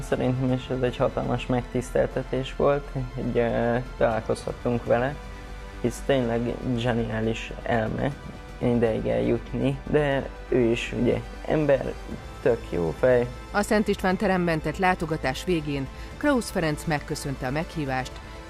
Szerintem is ez egy hatalmas megtiszteltetés volt, hogy uh, találkozhattunk vele, hisz tényleg zseniális elme ideig eljutni, de ő is ugye ember, tök jó fej. A Szent István teremben tett látogatás végén Krausz Ferenc megköszönte a meghívást,